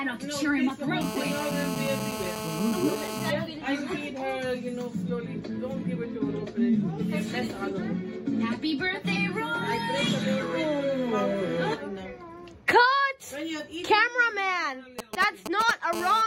That'll you know, cheer him up real quick. out will be everywhere. Ooh. Just, I feed her, you know, slowly. Don't give it to her open. That's other Happy birthday, Roy! Cut! Cameraman! That's not a wrong